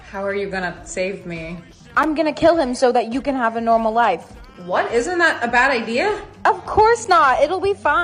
How are you gonna save me? I'm gonna kill him so that you can have a normal life. What? Isn't that a bad idea? Of course not. It'll be